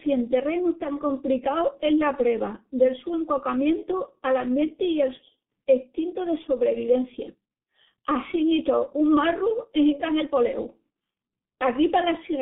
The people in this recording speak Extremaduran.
en terrenus tan compricaus es la preva del su enquacamientu al ambienti i l'estintu de sobrevivencia. Assín i tó, un marru i hincan el poleu. Paquí pala Sierra